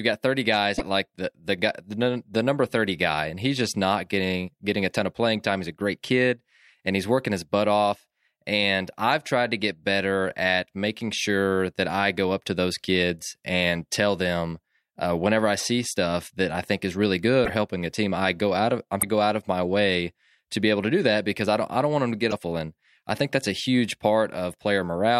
got 30 guys like the the guy the, the number 30 guy and he's just not getting getting a ton of playing time. He's a great kid and he's working his butt off and I've tried to get better at making sure that I go up to those kids and tell them uh, whenever I see stuff that I think is really good helping a team. I go out of I'm to go out of my way to be able to do that because I don't I don't want them to get shuffle. And I think that's a huge part of player morale.